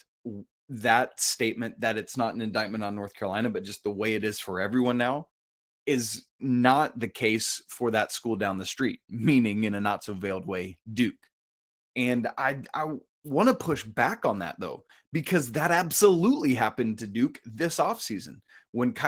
that statement that it's not an indictment on North Carolina, but just the way it is for everyone now is not the case for that school down the street, meaning in a not so veiled way, Duke. And I, I want to push back on that though, because that absolutely happened to Duke this offseason when Kyle